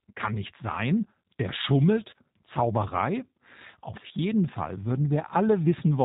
Kann nicht sein? Der schummelt? Zauberei? Auf jeden Fall würden wir alle wissen